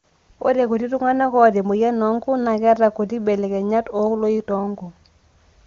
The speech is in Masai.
ore kuti tunganak oota emoyian oonkung naa keeta kutik belekenyak oo loik toonkung